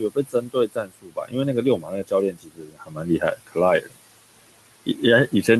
有被针对战术吧，因为那个六马那个教练其实还蛮厉害的，Clyde，以也以前